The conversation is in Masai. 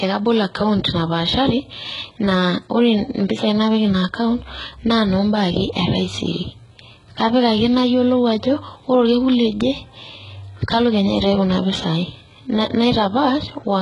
Ekabol ekaont napaashari naa ore impisai napik Ina akaont naa noobaa ake etaisere kapik ake nayiolou ajo ore orkekun oje naa kalotu Kenyaa aitau Kuna pisai naitapaash o